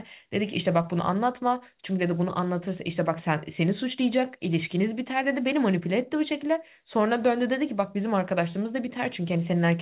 Dedi ki işte bak bunu anlatma. Çünkü dedi bunu anlatırsa işte bak sen seni suçlayacak. ilişkiniz biter dedi. Beni manipüle etti bu şekilde. Sonra döndü dedi ki bak bizim arkadaşlığımız da biter. Çünkü hani senin erkek